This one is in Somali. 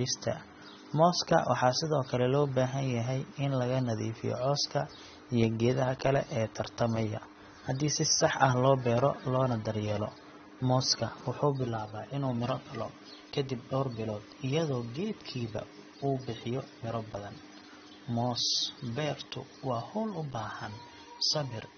beerista. Mooska waxaa sidoo kale loo baahan yahay in laga nadiifiyo cawska iyo geedaha kale ee tartamaya. Haddii si sax ah loo beero loona daryeelo, mooska wuxuu bilaabaa inuu miro dhalo kadib dhowr bilood iyadoo geedkiiba uu bixiyo miro badan. Moos beertu waa hawl u baahan sabir